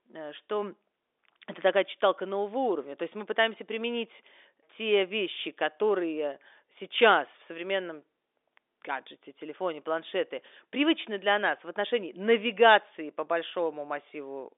э, что это такая читалка нового уровня. То есть мы пытаемся применить те вещи, которые сейчас в современном гаджете, телефоне, планшеты, привычны для нас в отношении навигации по большому массиву